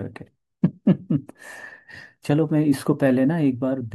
करके चलो मैं इसको पहले ना एक बार देख